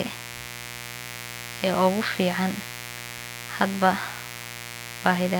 ee ugu fiican hadba baahidaada.